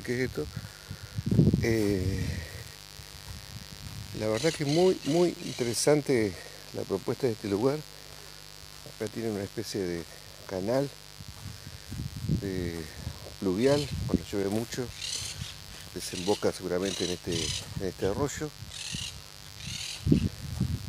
que es esto. Eh, la verdad que muy, muy interesante la propuesta de este lugar. Acá tiene una especie de canal de pluvial, cuando llueve mucho, desemboca seguramente en este, este arroyo.